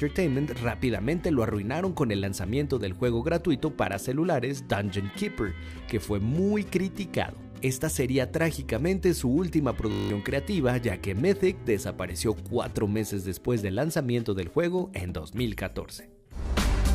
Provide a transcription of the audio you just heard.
Entertainment, rápidamente lo arruinaron con el lanzamiento del juego gratuito para celulares Dungeon Keeper, que fue muy criticado. Esta sería trágicamente su última producción creativa, ya que Mythic desapareció cuatro meses después del lanzamiento del juego en 2014.